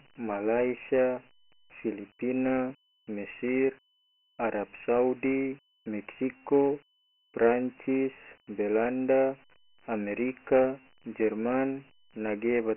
malaysia, filipina, mesir, arab saudi, meksiko, prancis, belanda, amerika, jerman nage